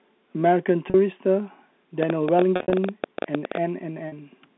American Tourister Daniel Wellington and N and N